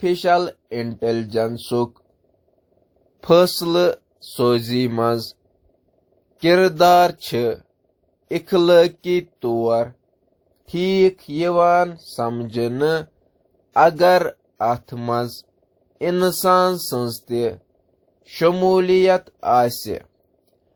سٲزی منٛز مصنوعی ذہانت, ہنٛد استعمال چُھ اخلٲقی خدشات پٲدٕ کران، مگر یہٕ ہیکہٕ فأئدٕ مند تہٕ أستھ: اخلأقی خدشات اے آۓ ہیکہٕ جانبدار، غلط، تہٕ